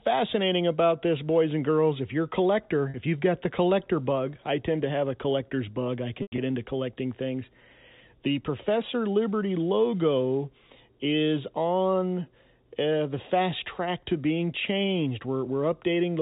fascinating about this, boys and girls, if you're a collector, if you've got the collector bug, I tend to have a collector's bug, I can get into collecting things. The Professor Liberty logo is on uh, the fast track to being changed. We're, we're updating the